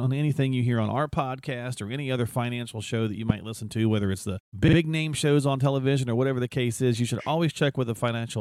on anything you hear on our podcast or any other financial show that you might listen to, whether it's the big name shows on television or whatever the case is, you should always check with a financial